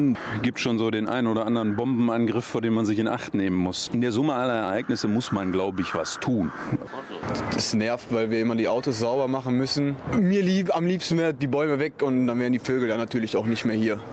Gibt schon so den einen oder anderen Bombenangriff, vor dem man sich in Acht nehmen muss. In der Summe aller Ereignisse muss man, glaube ich, was tun. Das nervt, weil wir immer die Autos sauber machen müssen. Mir lieb, am liebsten wären die Bäume weg und dann wären die Vögel ja natürlich auch nicht mehr hier.